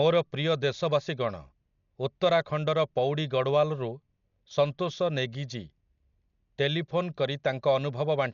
ମୋର ପ୍ରିୟ ଦେଶବାସୀଗଣ, ଉତ୍ତରାଖଣ୍ଡର ପୌଡ଼ି ଗଡ଼ୱାଲରୁ ସନ୍ତୋଷ ନେଗୀଜୀ ଟେଲିଫୋନ୍ କରି ତାଙ୍କ ଅନୁଭବ